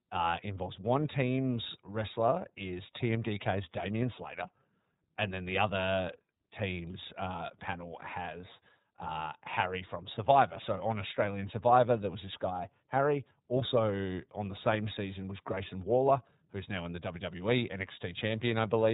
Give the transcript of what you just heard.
uh, involves one team's wrestler is TMDK's Damien Slater, and then the other team's uh, panel has uh, Harry from Survivor. So on Australian Survivor, there was this guy, Harry. Also on the same season was Grayson Waller, who's now in the WWE NXT champion, I believe.